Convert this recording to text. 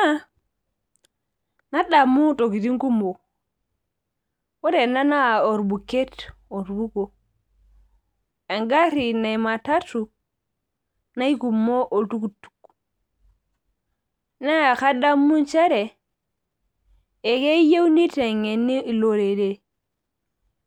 nadamu intokiting kumok. Ore ena naa orbuket otupukuo. Egarri naa ematatu naikumo oltukutuk. Naa kadamu njere, ekeyieu niteng'eni olorere.